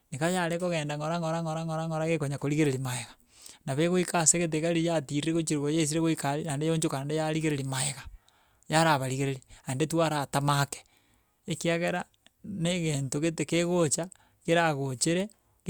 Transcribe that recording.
Iga yare kogenda ng'ora ng'ora ng'ora ng'ora gekonyakorigereri maega nabo egoika asegete iga riri yatirire gochia rogoro yaisire goika aria, naende yaonchoka naende yarigereri maega, yarabarigereri, aende twara tama ake, ekiagera na egento gete kegocha keragochere